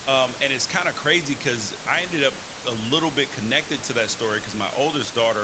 Um, and it's kind of crazy because I ended up a little bit connected to that story because my oldest daughter,